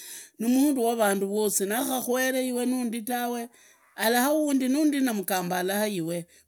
ni mundu wa vandu vosi, nakhakhuere iwe nundi tawe, alaahaundi nundi magamba.